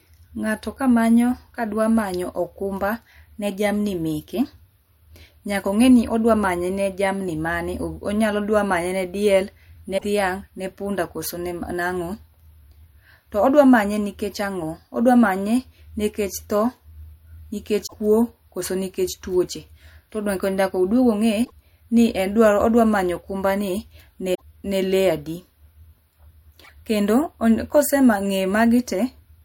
Ng'ato kamanyo, kadwa manyo okumba ne jamni meke, nyak ong'i ni odwa manye ne jamni mane onyalo odwa manye ne diel, ne dhiang', ne punda koso ne nang'o? To odwa manye nikech ang'o, odwa manye nekech thoo, nikech kuwo, koso nikech tuoche nyak oduog ong'i, ni en dwaro odwa manyo okumba ni ne ne lee adi kendo, onya koseng'e ma magi tee,